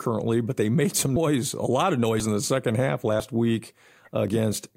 currently, but they made some noise, a lot of noise in the second half last week against